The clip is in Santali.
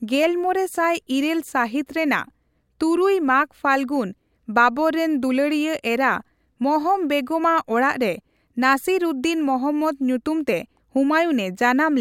ᱜᱮᱞᱢᱚᱲᱮ ᱥᱟᱭ ᱤᱨᱟᱹᱞ ᱥᱟᱦᱤᱛ ᱨᱮᱱᱟᱜ ᱛᱩᱨᱩᱭ ᱢᱟᱜᱼᱯᱷᱟᱜᱩᱱ ᱵᱟᱵᱚᱨ ᱨᱮᱱ ᱫᱩᱞᱟᱹᱲᱤᱭᱟᱹ ᱮᱨᱟ ᱢᱚᱦᱚᱢ ᱵᱮᱜᱚᱢ ᱟᱜ ᱚᱲᱟᱜᱨᱮ ᱱᱟᱥᱤᱨᱼᱩᱫᱽᱼᱫᱤᱱ ᱢᱚᱦᱚᱢᱢᱚᱫᱽ ᱧᱩᱛᱩᱢᱛᱮ ᱦᱩᱢᱟᱭᱩᱱ ᱮ ᱡᱟᱱᱟᱢ